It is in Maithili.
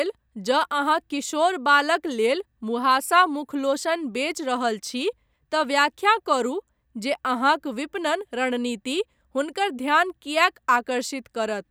जँ अहाँ किशोर बालक लेल मुहाँसा मुखलोशन बेच रहल छी तँ व्याख्या करू जे अहाँक विपणन रणनीति हुनकर ध्यान किएक आकर्षित करत।